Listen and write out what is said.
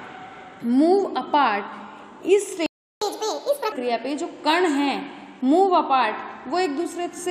move apart इस stage पे इस प्रक्रिया पे जो कण हैं मूव अपार्ट वो एक दूसरे से